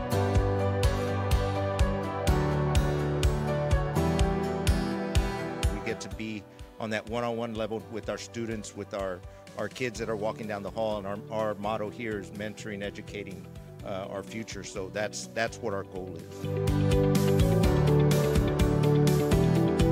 We get to be on that one-on-one -on -one level with our students, with our, our kids that are walking down the hall, and our, our motto here is mentoring, educating uh, our future. So that's, that's what our goal is.